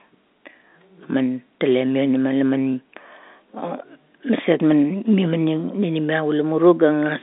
Man tale mionama laman maset un ninimiap ula muru